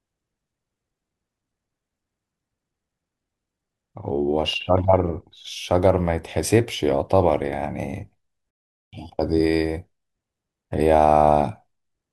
هو الشجر الشجر ما يتحسبش يعتبر يعني الشجرة دي هي